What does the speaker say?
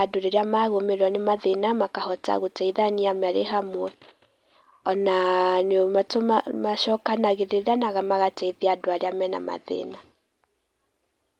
andũ rĩrĩa magũmĩrwo nĩ mathĩna makahota gũteithania marĩ hamwe, ona nĩmacokanagĩrĩra na magateithia andũ arĩa menamathĩna.